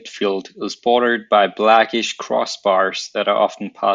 midfield is bordered by blackish crossbars that are often partly